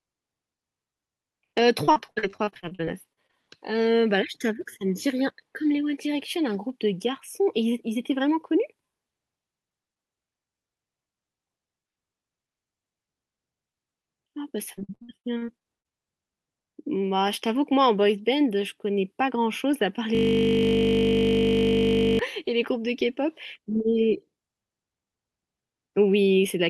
euh, trois, trois, les trois frères Jonas. Euh, bah là, je t'avoue que ça me dit rien. Comme les One Direction, un groupe de garçons. Et ils, ils étaient vraiment connus? Ah bah ça me dit rien. Bah je t'avoue que moi en boys band, je connais pas grand-chose à part les et les groupes de K-pop. Mais oui, c'est de la